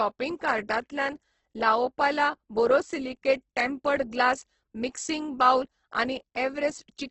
shopping कार्टांतल्यान La Opala borosilicate tempered glass mixing bowl आनी Everest